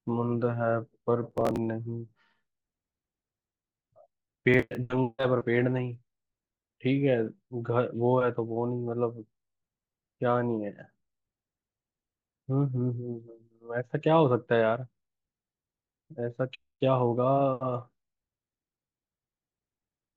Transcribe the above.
समुंदर है पर पानी नहीं पेड़ जंगल है पर पेड़ नहीं ठीक है घर वो है तो वो नहीं मतलब क्या नहीं है हम्म हम्म हम्म, हम्म, ऐसा क्या हो सकता है यार ऐसा क्या होगा